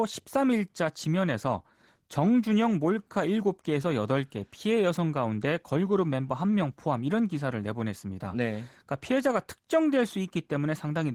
13일자 지면에서 정준영 몰카 7개에서 8개, 피해 여성 가운데 걸그룹 멤버 1명 포함 이런 기사를 내보냈습니다. 네. 그러니까 피해자가 특정될 수 있기 때문에 상당히